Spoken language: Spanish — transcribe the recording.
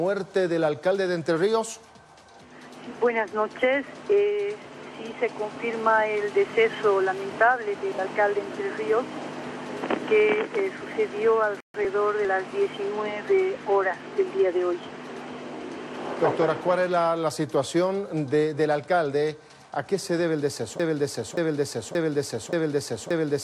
muerte del alcalde de Entre Ríos? Buenas noches. Eh, sí, se confirma el deceso lamentable del alcalde de Entre Ríos que eh, sucedió alrededor de las 19 horas del día de hoy. Doctora, ¿cuál es la, situación del alcalde? ¿A qué se debe el deceso? ingresado